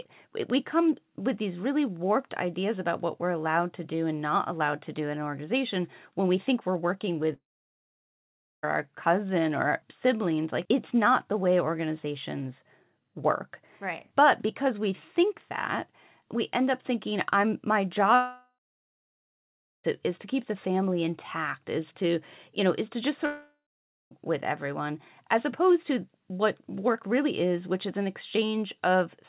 We come with these really warped ideas about what we're allowed to do and not allowed to do in an organization when we think we're working with our cousin or our siblings. Like, it's not the way organizations work. Right. But because we think that, we end up thinking i'm my job to is to keep the family intact is to you know is to just sort with everyone as opposed to what work really is, which is an exchange of